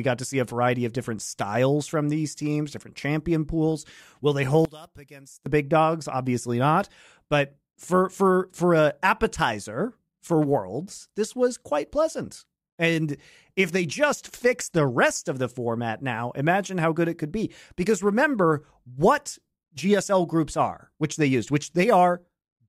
got to see a variety of different styles from these teams, different champion pools. Will they hold up against the big dogs? Obviously not. But for for for a appetizer for Worlds, this was quite pleasant. And if they just fix the rest of the format now, imagine how good it could be. Because remember what GSL groups are, which they used, which they are